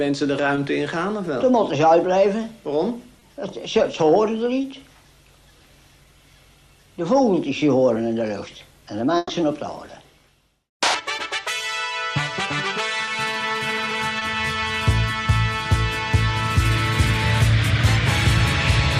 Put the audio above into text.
mensen de ruimte in gaan, of wel? Dan moeten ze uitblijven. Waarom? ze, ze, horen er niet. De vogeltjes horen in de lucht en de mensen op de aarde.